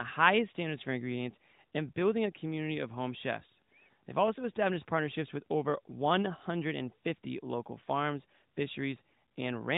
highest standards for ingredients, and building a community of home chefs. They've also established partnerships with over 150 local farms, fisheries, and